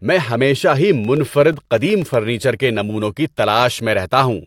میں ہمیشہ ہی منفرد قدیم فرنیچر کے نمونوں کی تلاش میں رہتا ہوں۔